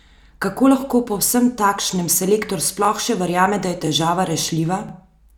Kako lahko po vsem takšnem selektor sploh še verjame, da je težava rešljiva?